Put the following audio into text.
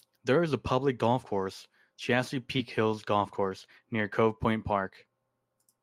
There is a public golf course, Chesapeake Hills Golf Course, near Cove Point Park.